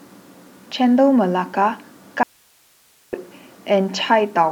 Chendol Melaka Kai and Chai Tow